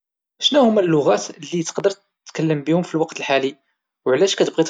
شنوهما اللغات اللي تقدر تتكلم بهم فالوقت الحالي وعلاش كاتبغي